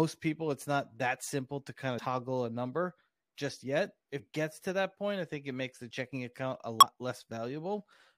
people it's not that simple to kind toggle a number just yet if it gets to that point i think it makes the checking account a lot less valuable